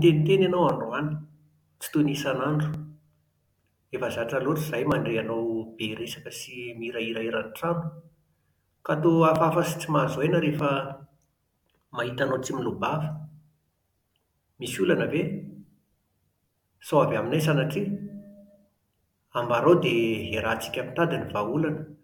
niteniteny ianao androany. Tsy toy ny isanandro. Efa zatra loatra izahay mandre anao be resaka sy mihirahira eran'ny trano, ka toa hafahafa sy tsy mahazo aina rehefa mahita anao tsy miloa-bava. Misy olana ve? Sao avy aminay sanatria? Ambarao dia iarahantsika mitady ny vahaolana